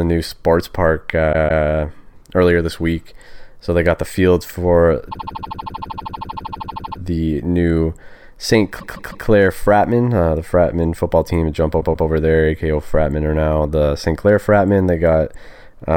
new sports park uh, earlier this week, so they got the fields for the new St. Clair Fratmen. Uh, the Fratmen football team jump over there, AKO Fratmen, are now the St. Clair Fratmen. They got,